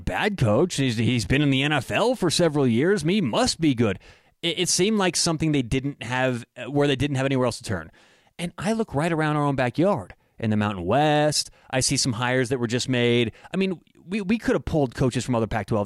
bad coach. He's, he's been in the NFL for several years. Me must be good. it seemed like something they didn't have uh, where they didn't have anywhere else to turn. And I look right around our own backyard in the Mountain West. I see some hires that were just made. I mean, we, we could have pulled coaches from other Pac 12